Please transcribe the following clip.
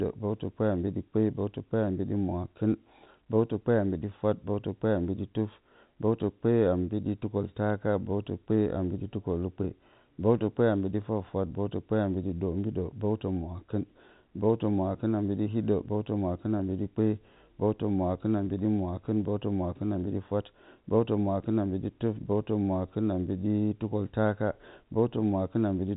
bǝwtǝ-kpe a mbiɗi-kpe, bǝwtǝ-kpe a mbiɗi-mwaakɨn, bǝwtǝ-kpe a mbiɗi-fwat, bǝwtǝ-kpe a mbiɗi-tuf, bǝwtǝ-kpe a mbiɗi-tukoltaaka, bǝwtǝ-kpe a mbiɗi-tukolukpe, bǝwtǝ-kpe a mbiɗi-fwat-fwat, bǝwtǝ-kpe a mbiɗi-ndoombiɗǝ, bǝwtǝ-mwaakɨn. bǝwtǝ-mwaakɨn a mbiɗi-hiɗǝ, bǝwtǝ-mwaakɨn a mbiɗi-kpe, bǝwtǝ-mwaakɨn a mbiɗi-mwaakɨn, bǝwtǝ-mwaakɨn a mbiɗi-fwat, bǝwtǝ-mwaakɨn a mbiɗi-tuf, bǝwtǝ-mwaakɨn a mbiɗi-tukoltaaka, bǝwtǝ-mwaakɨn a